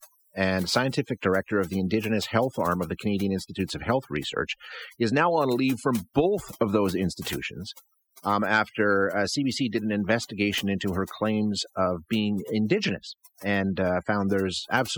and scientific director of the Indigenous Health arm of the Canadian Institutes of Health Research, is now on leave from both of those institutions. Um, after uh, CBC did an investigation into her claims of being indigenous and uh, found there's absolutely